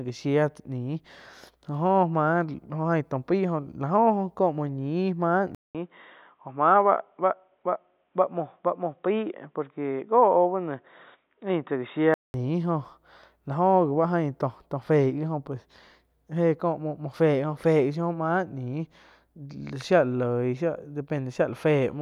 chía tsai ñiu oh máhh ain tó paih lá oh jo có muoh ñih máh ñiu joh máh báh-báh muo-muo paihh por que jó oh báh néh ain tsáh gá shía ñiu jóh láh jo gi bá ain tó, tó fei gi oh, éh cóh muo féh óh féhh gi shiu máh ñiu shía la loi shía depende shía la feé